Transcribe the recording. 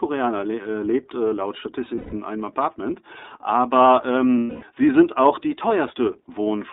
Südkoreaner le äh, lebt äh, laut Statistik in einem Apartment. Aber ähm, sie sind auch die teuerste